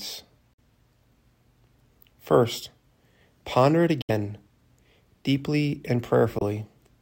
First, ponder it again, deeply and prayerfully.